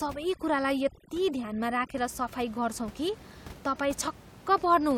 सबै कुरालाई यति ध्यानमा राखेर सफाइ गर्छौँ कि तपाईँ छक्क पर्नुहुनेछ।